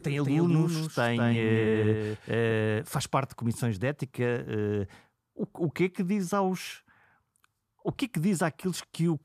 tem alunos, tem, uh, uh, faz parte de comissões de ética. Uh, o, o que é que diz aos. O que é que diz àqueles que o